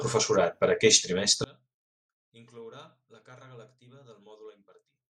professorat, per a aqueix trimestre, inclourà la càrrega lectiva del mòdul a impartir.